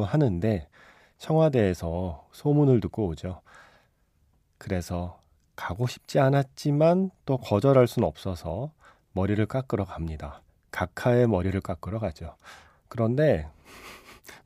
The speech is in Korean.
하는데 청와대에서 소문을 듣고 오죠. 그래서 가고 싶지 않았지만 또 거절할 수는 없어서 머리를 깎으러 갑니다. 각하의 머리를 깎으러 가죠. 그런데